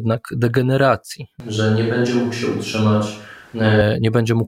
jednak degeneracji, że nie będzie mógł się utrzymać, e, nie będzie mógł